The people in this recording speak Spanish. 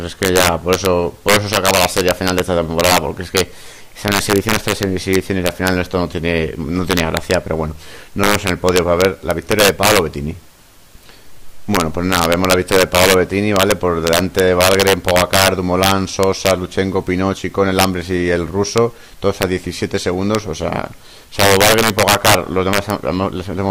Es, es, que ya, por eso, por eso se acaba la serie a final de esta temporada, porque es que son exhibiciones tres exhibiciones y al final esto no tiene, no tiene gracia, pero bueno, nos vemos en el podio para ver la victoria de Paolo Bettini. Bueno, pues nada, vemos la victoria de Paolo Bettini, ¿vale? Por delante de Valgren, Pogacar, Dumoulin, Sosa, Luchenko, Pinochi, con el hambres y el ruso, todos a 17 segundos, o sea, salvo Valgren y Pogacar, los demás Les hemos